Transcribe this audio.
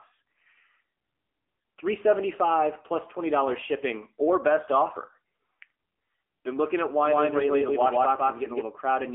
three seventy-five plus twenty dollars shipping or best offer. Been looking at winders lately. The watch box is getting a little crowded.